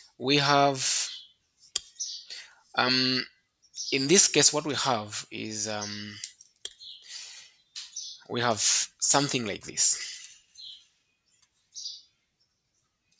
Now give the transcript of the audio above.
we have, um, in this case what we have is um, we have something like this